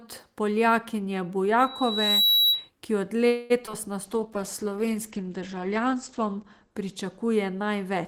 od Poljakinje Bujakove, ki od letos nastopa s slovenskim državljanstvom, pričakuje največ.